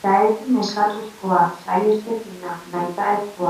Eta ezin eskastuzkoa, saihetsezina, nahitaezkoa,